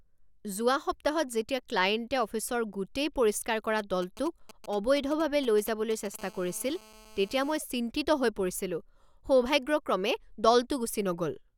যোৱা সপ্তাহত যেতিয়া ক্লায়েণ্টে অফিচৰ গোটেই পৰিষ্কাৰ কৰা দলটোক অবৈধভাৱে লৈ যাবলৈ চেষ্টা কৰিছিল তেতিয়া মই চিন্তিত হৈ পৰিছিলোঁ। সৌভাগ্যক্ৰমে দলটো গুচি নগ'ল।